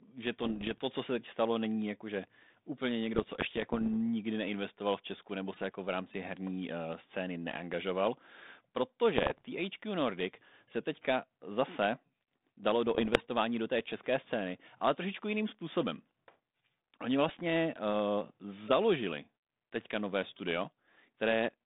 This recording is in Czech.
že, to, že to, co se teď stalo, není jakože úplně někdo, co ještě jako nikdy neinvestoval v Česku nebo se jako v rámci herní uh, scény neangažoval, protože THQ Nordic se teďka zase dalo do investování do té české scény, ale trošičku jiným způsobem. Oni vlastně uh, založili teďka nové studio, které